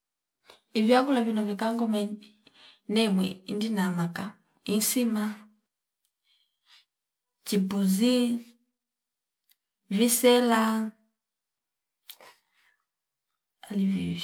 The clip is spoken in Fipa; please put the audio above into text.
Ivyakula vino vikangomeni nemwi indi namaka insima chipuzi visela ali vivya